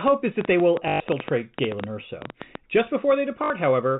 hope is that they will exfiltrate Galen Erso. Just before they depart, however,